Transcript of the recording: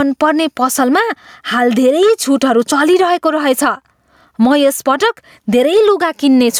मनपर्ने पसलमा हाल धेरै छुटहरू चलिरहेको रहेछ। म यस पटक धेरै लुगा किन्नेछु।